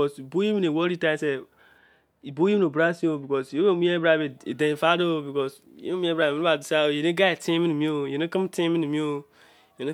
boye ke wori time sei eni ere femi me